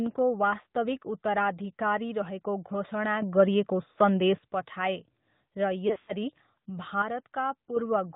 दिनको वास्तविक उत्तराधिकारी रहेको घोषणा गरिएको सन्देश पठाए र यसरी, भारतका पूर्व